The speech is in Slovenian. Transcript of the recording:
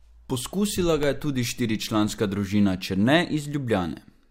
Pokusila ga je tudi štiričlanska družina Černe iz Ljubljane.